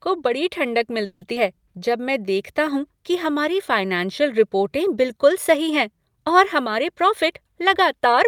को बड़ी ठंडक मिलती है जब मैं देखता हूँ कि हमारी फाइनेंशियल रिपोर्टें बिलकुल सही हैं और हमारे प्रॉफिट लगातार